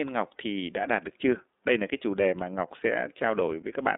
nhân Ngọc thì đã đạt được chưa? Đây là cái chủ đề mà Ngọc sẽ trao đổi với các bạn